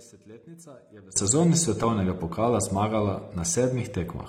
Štiriindvajsetletnica je v sezoni svetovnega pokala zmagala na sedmih tekmah.